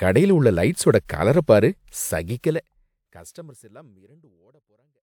கடைல உள்ள லைட்ஸோட கலர பாரு, சகிக்கல! கஸ்டமர்ஸ் எல்லாம் மிரண்டு ஓடப் போறாங்க.